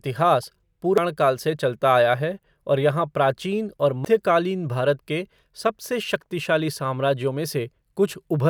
इतिहास पुरापाषाण काल से चलता आया है और यहाँ प्राचीन और मध्यकालीन भारत के सबसे शक्तिशाली साम्राज्यों में से कुछ उभर